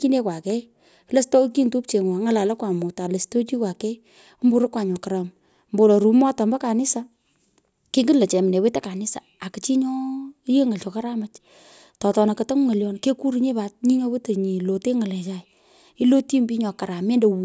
kei. ilostoghchinyi tupchenyu any’alanakwa mut aloghstochikwa kei omburokwa nyo karam ombowolo rumu ata ombo kanisa lo chemnee wetoi kanisa aku chi nyo yioi ny’al cho karamach to atona kotomi ng’olyon ke kurinyi pat nyi nyo iwetei lotei ng’alechai ilotyinyi pich nyo karam mendo